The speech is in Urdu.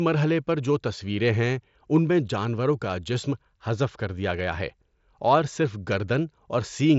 مرحلے پر جو تصویریں ہیں ان میں جانورں کا جسم حذف کر دیا گیا ہے اور صرف گردن اور سینگ